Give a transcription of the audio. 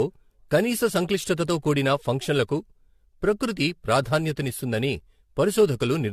కనీస సంక్లిష్టతతో కూడిన ఫంక్షన్లకు ప్రకృతి ప్రాధాన్యతనిస్తుందని పరిశోధకులు